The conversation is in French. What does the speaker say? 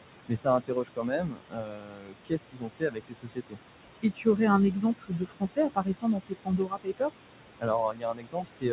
mais ça interroge quand même euh, qu'est-ce qu'ils ont fait avec ces sociétés. Et tu aurais un exemple de Français apparaissant dans ces Pandora Papers alors, il y a un exemple, c'est euh,